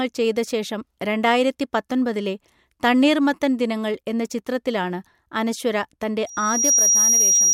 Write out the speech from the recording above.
ചെയ്ത ശേഷം, രണ്ടായിരത്തി പത്തൊൻപതിലെ 'തണ്ണീർ മത്തൻ ദിനങ്ങൾ' എന്ന ചിത്രത്തിലാണ് അനശ്വര തൻ്റെ ആദ്യ പ്രധാന വേഷം